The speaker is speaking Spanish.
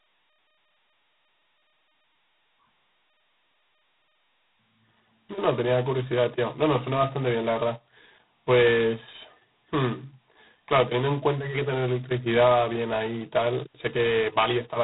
No, no, tenía curiosidad, tío. No, no, suena bastante bien, la verdad. Pues, hmm, claro, teniendo en cuenta que hay que tener electricidad bien ahí y tal, sé que Bali está